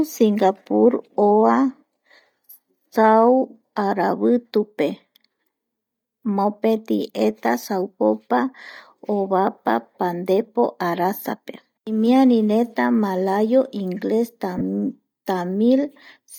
Singapur oa sau aravitupe mopeti eta saupopa ovapa pandepo arasape, imiarireta malayu, ingles, tamil,